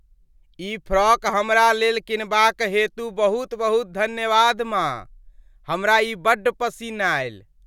ई frock हमरा लेल किनबाक हेतु बहुत बहुत धन्यवाद, माँ। हमरा ई बड्ड पसिन्न आएल।